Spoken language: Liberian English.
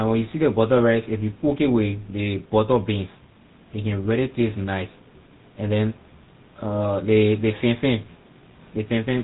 when you see ley butter rice if you cook it with ley butter beans a can really taste nice and then ley ley fanfan, ley fanfan